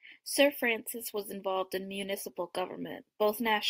Sir Francis was involved in municipal government both